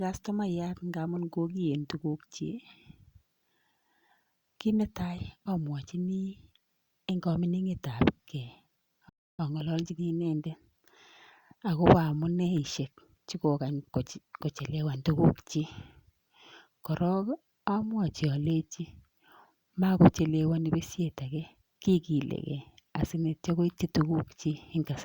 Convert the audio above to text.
customayat ngamun kokiyen tugukchik ko kit netai amwochini eng kamining'etapgei ang'ololchini inendet akopo amuneishek chokokany kochelewan tugukchik korok amwochi alechi makochelewoni peshet ake, kikilegei asineityo koitchi tugukchik eng